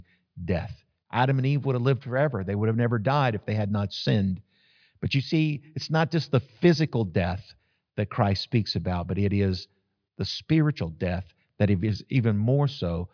death. Adam and Eve would have lived forever. They would have never died if they had not sinned. But you see, it's not just the physical death that Christ speaks about, but it is the spiritual death that is even more so